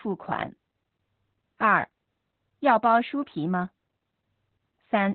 付款。二，要包书皮吗？三，